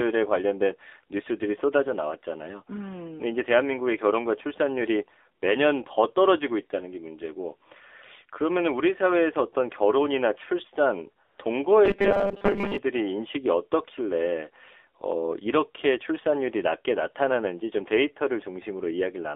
관련된 뉴스들이 쏟아져 나왔잖아요. 음. 근데 이제 대한민국의 결혼과 출산율이 매년 더 떨어지고 있다는 게 문제고 그러면 우리 사회에서 어떤 결혼이나 출산 동거에 대한 젊은이들이 인식이 어떻길래 어, 이렇게 출산율이 낮게 나타나는지 좀 데이터를 중심으로 이야기를